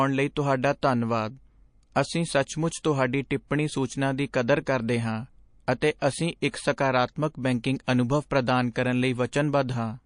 ਲਈ ਤੁਹਾਡਾ ਧੰਨਵਾਦ। ਅਸੀਂ ਸੱਚਮੁੱਚ ਤੁਹਾਡੀ ਟਿੱਪਣੀ ਸੂਚਨਾ ਦੀ ਕਦਰ ਕਰਦੇ ਹਾਂ, ਅਤੇ ਅਸੀਂ ਇੱਕ ਸਕਾਰਾਤਮਕ ਬੈਂਕਿੰਗ ਅਨੁਭਵ ਪ੍ਰਦਾਨ ਕਰਨ ਲਈ ਵਚਨਬੱਧ ਹਾਂ।